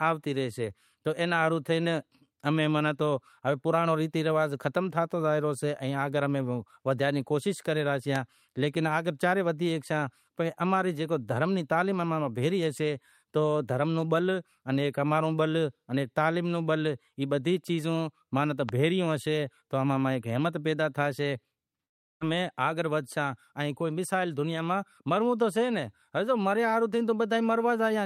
پڑی شئہ ہمیں اگر